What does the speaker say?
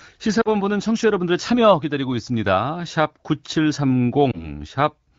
시사본부는 청취 자 여러분들의 참여 기다리고 있습니다. 샵 9730, 샵